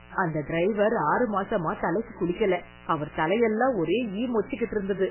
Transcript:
அந்த டிரைவர் ஆறு மாசமா தலைக்கு குளிக்கல, அவர் தலையெல்லாம் ஒரே ஈ மொச்சிக்கிட்டு இருந்துது.